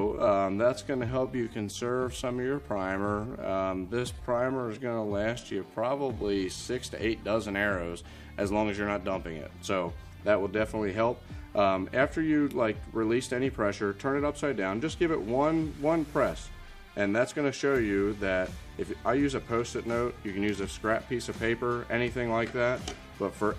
um, that's going to help you conserve some of your primer. Um, this primer is going to last you probably six to eight dozen arrows as long as you're not dumping it. So that will definitely help. Um, after you like released any pressure, turn it upside down, just give it one, one press. And that's gonna show you that if I use a post-it note, you can use a scrap piece of paper, anything like that. But for